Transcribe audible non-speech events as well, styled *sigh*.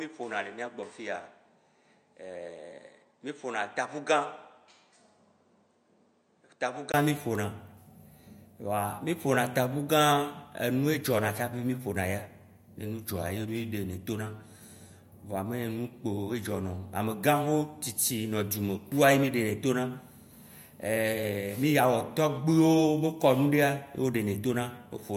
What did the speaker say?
mi ƒona le miagbɔ le fiya, *hesitation* miƒona ataʋugã, taʋugã miƒona, wa miƒona taʋugã, enu ye dzɔna tsaƒe mi ƒona ya, ne nu dzɔa ye mì ɖe nɛ tona. Voa me nu kpo ye dzɔna o, amegã xo tsitsi nɔ du me kua, ye mì ɖenɛ tona. *hesitation* Mì ya wɔ tɔgbuiwo be kɔnu ɖea, ye woɖe nɛ tona wo